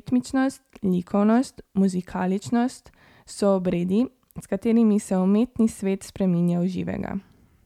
Ritmičnost, likovnost, muzikaličnost so obredi, s katerimi se umetni svet spreminja v živega.